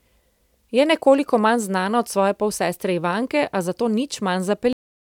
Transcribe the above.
Je nekoliko manj znana od svoje polsestre Ivanke, a zato nič manj zapeljiva.